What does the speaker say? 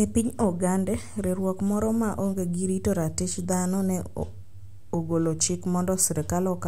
E piny Ogande, riwruok moro ma onge gi rito ratich thano ne ogolo chik mondo sirkal okaw